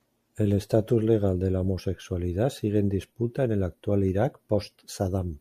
El estatus legal de la homosexualidad sigue en disputa en el actual Irak post-Saddam.